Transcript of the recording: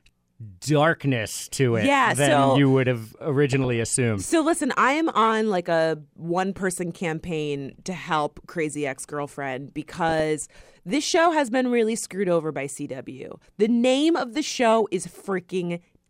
darkness to it yeah, than so, you would have originally assumed. So listen, I am on like a one person campaign to help Crazy Ex-Girlfriend because this show has been really screwed over by CW. The name of the show is freaking